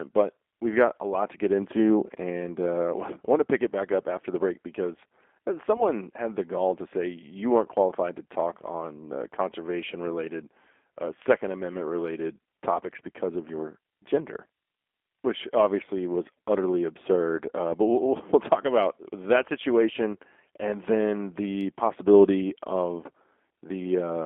but we've got a lot to get into, and uh, I want to pick it back up after the break because uh, someone had the gall to say you weren't qualified to talk on uh, conservation related, uh, Second Amendment related topics because of your gender, which obviously was utterly absurd. Uh, but we'll, we'll talk about that situation and then the possibility of the uh,